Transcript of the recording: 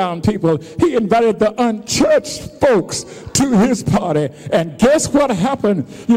people. He invited the unchurched folks to his party. And guess what happened? You